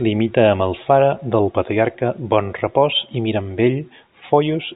Limita amb Alfara del Patriarca, Bonrepòs i Mirambell, Foios